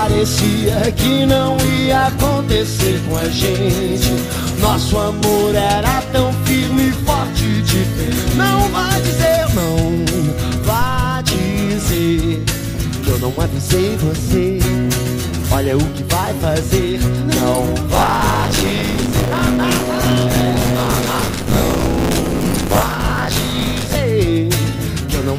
que não ia acontecer com a gente. Nosso amor era tão firme e forte de ter. Não vá dizer, não vá dizer que eu não avisei você. Olha o que vai fazer. Não vá dizer, não, não, não, não vá dizer que eu não